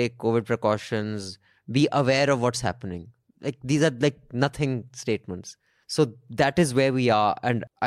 take Covid precautions be aware of what's happening like these are like nothing statements so that is where we are and